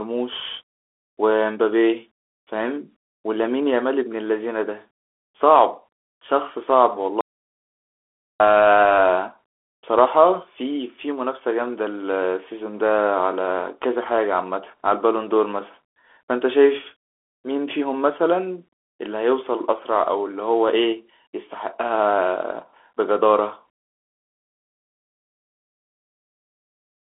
مرموش ومبابي فاهم ولامين يامال ابن اللذينة ده صعب شخص صعب والله بصراحة في في منافسة جامدة السيزون ده على كذا حاجة عامة على البالون دور مثلا فانت شايف مين فيهم مثلا اللي هيوصل أسرع أو اللي هو إيه يستحقها بجدارة